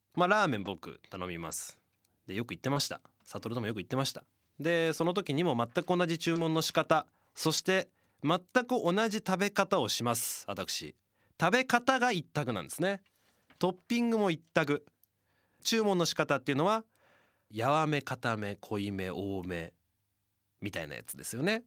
まあラーメン僕頼みますでよく言ってました悟ともよく言ってましたでその時にも全く同じ注文の仕方そして全く同じ食べ方をします私食べ方が一択なんですねトッピングも一択注文の仕方っていうのはやわめ固め濃いめ多めみたいなやつですよね